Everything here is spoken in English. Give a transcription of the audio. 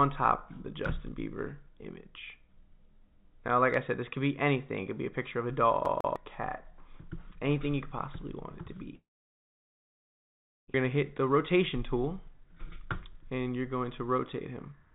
top the Justin Bieber image. Now, like I said, this could be anything. It could be a picture of a dog, cat, anything you could possibly want it to be. going to hit the rotation tool and you're going to rotate him.